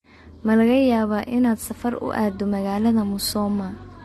Malaqayabaya inaad safar uuaado magalada Musoma?